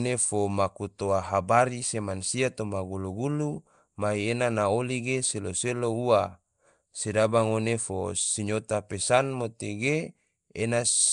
fo maku toa habari se mansia toma gulu-gulu mai ena na oli ge selo-selo ua, sedaba ngone fo sinyota pesan mote ge ena